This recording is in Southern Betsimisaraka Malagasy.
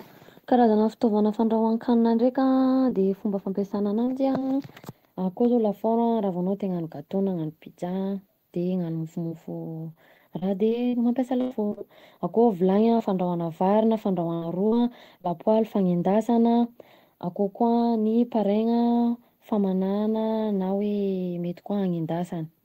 Karazana fitaovana fandrahoan-kanina ndreka an de fomba fampiasana ananjy an, akao zao lafaoro an, raha voa anao te hagnano gatô na hagnano pizza, de hagnano mofomofo raha de mampiasa lafaoro, akao vilany fandrahoana vary na fandrahoana ro an, lapoaly fanendasana, akao koa ny paraigna famanana na hoe mety koa anendasana.